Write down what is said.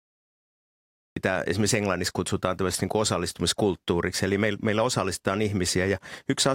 mitä esimerkiksi englannissa kutsutaan tämmöistä niin osallistumiskulttuuriksi. Eli meillä, meillä osallistetaan ihmisiä ja yksi